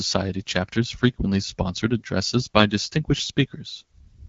Society chapters frequently sponsored addresses by distinguished speakers.